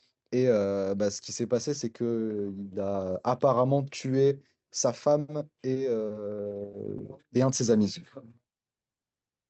Et euh, bah, ce qui s'est passé, c'est que il a apparemment tué sa femme et, euh, et un de ses amis.